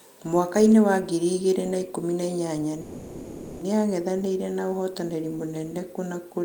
Mwakainĩ wa ngiri igĩrĩ na ikũmi na inyanya, nĩang'ethanĩire na ũhotanĩri mũnene Kuna kurĩ